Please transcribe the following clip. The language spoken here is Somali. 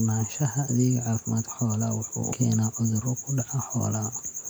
Maqnaanshaha adeega caafimaadka xoolaha waxa keenaa cuduro ku dhaca xoolaha.